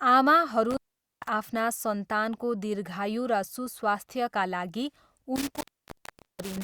आमाहरूद्वारा आफ्ना सन्तानको दीर्घायु र सुस्वास्थ्यका लागि गरिन्छ।